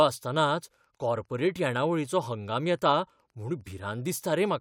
आसतनाच कॉर्पोरेट येणावळीचो हंगाम येता म्हूण भिरांत दिसता रे